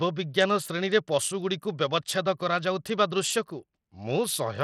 ଜୀବବିଜ୍ଞାନ ଶ୍ରେଣୀରେ ପଶୁଗୁଡ଼ିକୁ ବ୍ୟବଚ୍ଛେଦ କରାଯାଉଥିବା ଦୃଶ୍ୟକୁ ମୁଁ ସହ୍ୟ